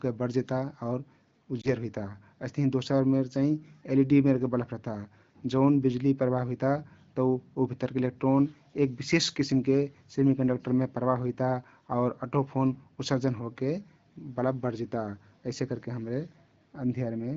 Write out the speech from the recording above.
होके बरजिता आउ उजियर हुइता । अइस्तहिं दोसर मेर चाहिं एल ई डि मेरके बलफ रहता जउन बिजुली प्रवाह हुइता तउ उ भित्तरके इलेक्ट्रोन एक विशेष किसिमके सेमी कन्डेक्टरमे प्रवाह हुइता आउर अटोफोन उत्सर्जन होके बलफ बरजिता । अइसे करके हम्रे आँधियरमे